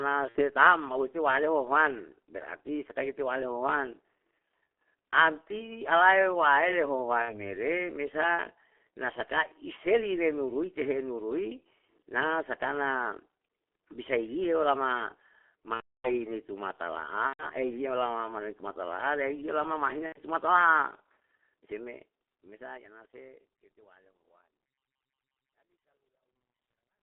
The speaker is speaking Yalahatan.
ana se tam auwese waele wohohan, berarti sakae itewale wahohan, arti alae waele hohohan mere, mesa na saka iseli ire nurui tehe nurui, na sakna bisa ilie olama manuwai ni tumata la'a, eiliya olama tei tumata la'a, raihiyo lama mahina tumata la'a, se me remesa ye anase itewale huan, jadi kalu alu rarane